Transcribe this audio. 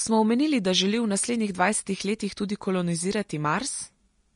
Smo omenili, da želi v naslednjih dvajsetih letih tudi kolonizirati Mars?